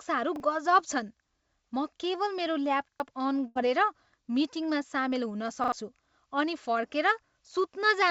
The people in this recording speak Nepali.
कक्षाहरू गजब छन्। म केवल मेरो ल्यापटप अन गरेर मिटिङमा सामेल हुन सक्छु अनि फर्केर सुत्न